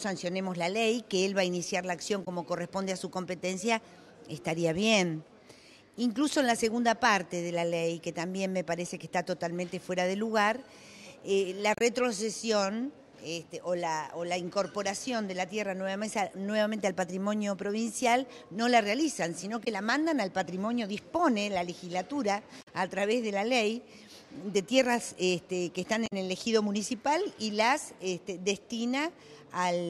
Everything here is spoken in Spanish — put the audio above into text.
sancionemos la ley, que él va a iniciar la acción como corresponde a su competencia, estaría bien. Incluso en la segunda parte de la ley, que también me parece que está totalmente fuera de lugar, eh, la retrocesión este, o, la, incorporación de la tierra nuevamente, nuevamente al patrimonio provincial no la realizan, sino que la mandan al patrimonio, dispone la legislatura a través de la ley de tierras este, que están en el ejido municipal y las este, destina